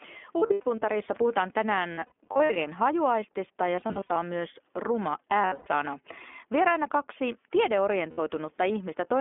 Uutispuntarissa puhutaan tänään koirien hajuaistista ja sanotaan myös ruma L-sana. Vieraina kaksi tiedeorientoitunutta ihmistä.